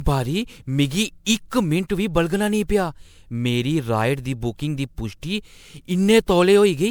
बारी मिगी इक मिंट बी बलगना नेईं पेआ। मेरी राइड बुकिंग दी पुश्टी इन्ने तौले होई